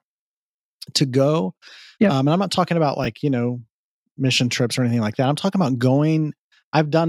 to go. Yeah. Um, and I'm not talking about like, you know, mission trips or anything like that. I'm talking about going. I've done